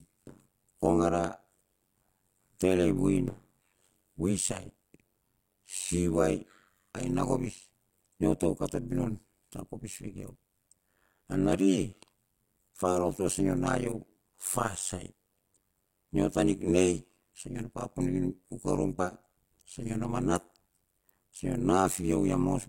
kongara, buin, wisai, siwai, ai nagovis. Nyo to kat a binun tan kopis vegiau, ana ri faarof to sa nyo nainyo farasai, nyo tanik nei sa nyo na ukarumpa sa nyo nom a nat sa nyo nafina ugia mosbi.